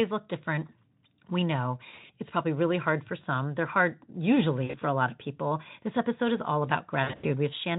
look different. We know it's probably really hard for some. They're hard usually for a lot of people. This episode is all about gratitude. We have Shannon